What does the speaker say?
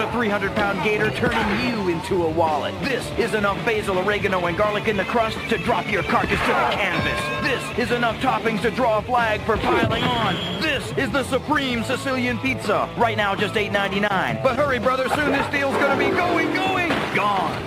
a 300-pound gator turning you into a wallet. This is enough basil, oregano, and garlic in the crust to drop your carcass to the canvas. This is enough toppings to draw a flag for piling on. This is the Supreme Sicilian Pizza. Right now, just $8.99. But hurry, brother, soon this deal's gonna be going, going, gone.